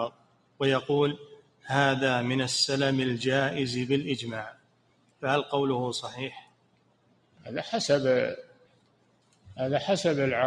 ويقول هذا من السلم الجائز بالإجماع فهل قوله صحيح؟ هذا حسب هذا حسب العقد